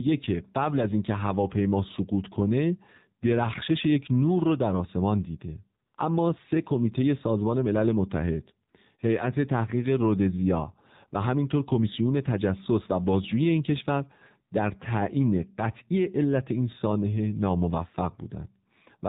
که قبل از اینکه هواپیما سقوط کنه درخشش یک نور رو در آسمان دیده اما سه کمیته سازمان ملل متحد هیئت تحقیق رودزیا و همینطور کمیسیون تجسس و بازجویی این کشور در تعیین قطعی علت این سانحه ناموفق بودند و